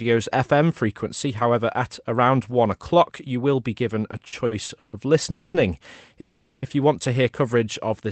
Radio's FM frequency. However, at around 1 o'clock, you will be given a choice of listening. If you want to hear coverage of this